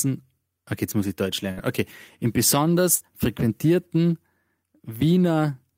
okay, ah, jetzt muss ich Deutsch lernen, okay, in besonders frequentierten Wiener